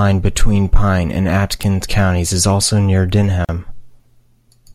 line between Pine and Aitkin counties is also near Denham.